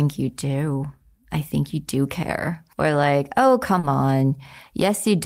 you do. I think you do care. Or like, oh, come on. Yes, you